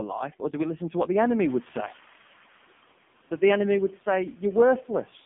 life, or do we listen to what the enemy would say? That the enemy would say, You're worthless.